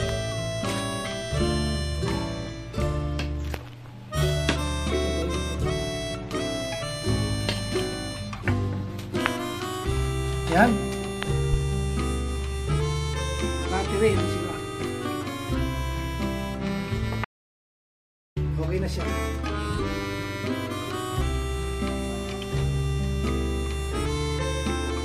Yan. Battery na ano sila. Okay na siya.